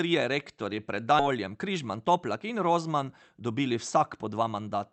trije rektorji pred Danijelom Reboljem, Križman, Toplak in Rozman, dobili vsak po dva mandata.